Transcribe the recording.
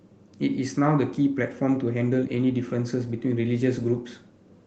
it is now the key platform to handle any differences between religious groups